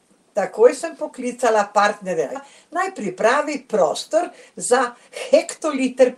Takoj sem poklicala partnerja naj pripravi prostor za hektoliter